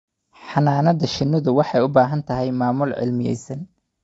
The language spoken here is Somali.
Xannaanada shinnidu waxay u baahan tahay maamul cilmiyaysan.